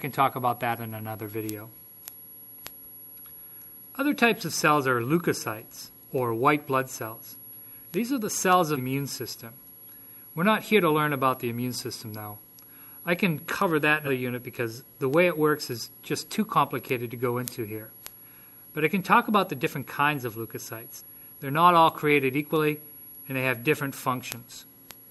can talk about that in another video. Other types of cells are leukocytes or white blood cells. These are the cells of immune system. We're not here to learn about the immune system now. I can cover that in unit because the way it works is just too complicated to go into here. But I can talk about the different kinds of leukocytes. They're not all created equally and they have different functions.